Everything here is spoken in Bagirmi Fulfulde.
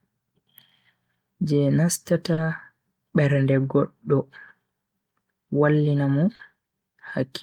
je nastata berde goddo wallina Mo hakkilo.